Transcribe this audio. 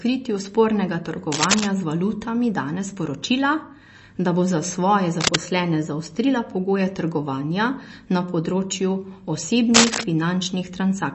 razkritju spornega trgovanja z valutami danes sporočila, da bo za svoje zaposlene zaostrila pogoje trgovanja na področju osebnih finančnih transakcij.